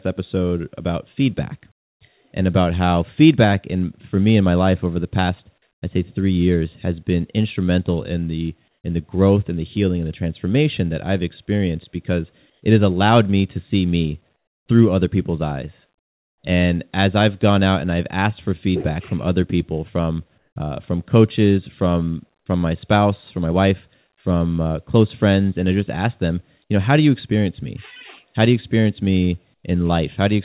episode about feedback and about how feedback in for me in my life over the past I say three years has been instrumental in the in the growth and the healing and the transformation that I've experienced because it has allowed me to see me through other people's eyes. And as I've gone out and I've asked for feedback from other people, from uh, from coaches, from from my spouse, from my wife, from uh, close friends, and I just asked them, you know, how do you experience me? How do you experience me in life? How do you